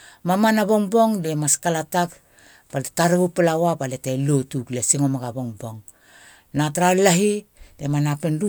mamana bongbong lie mas kalatag ba lia te tareg u plaua balia te lotug balia te singo meg a bongbong. Na tara lahi lie ma napin lus